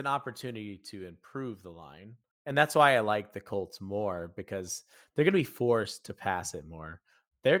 an opportunity to improve the line, and that's why I like the Colts more because they're going to be forced to pass it more. They're